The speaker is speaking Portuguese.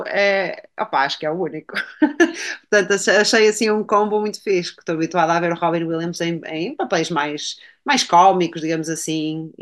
é, opá, acho que é o único. Portanto, achei, achei, assim um combo muito fixe, que estou habituada a ver o Robin Williams em, em papéis mais, mais cómicos, digamos assim,